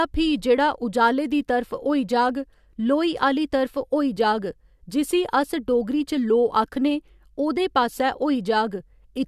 फ्ही जेह्ड़ा उजाले दी तरफ होई जाह्ग लोई आह्‌ली तरफ होई जाह्ग जिसी अस डोगरी च लोऽ आखने ओह्दे पास्सै होई जाह्ग